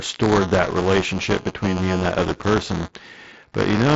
restored that relationship between me and that other person. But you know,